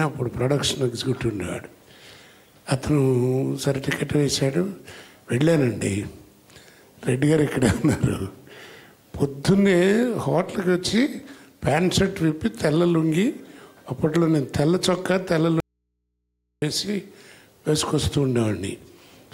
అప్పుడు production executive ఉండేవాడు అతను సర్టిఫికెట్ వేశాడు వెళ్ళానండి రెడ్డి గారు ఇక్కడే ఉన్నారు పొద్దున్నే హోటల్కి వచ్చి ప్యాంట్ షర్ట్ విప్పి తెల్ల లుంగి అప్పట్లో నేను తెల్ల చొక్కా తెల్ల వేసి వేసుకొస్తూ ఉండేవాడిని